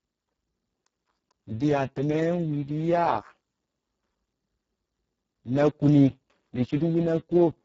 dɪya tɪmmɛ iɪng wɪɪn diraa na kuna dɪ shɪdo wɪnə kɔɔ